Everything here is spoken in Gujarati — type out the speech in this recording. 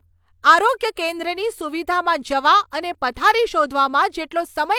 આરોગ્ય કેન્દ્રની સુવિધામાં જવા અને પથારી શોધવામાં જેટલો સમય